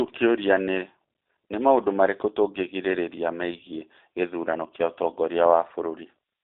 kĩũria nĩ, nĩ maũndũ marĩkũ tũngĩĩrĩgĩrĩra megiĩ gĩthurano kĩa ũtongoria wa bũrũri?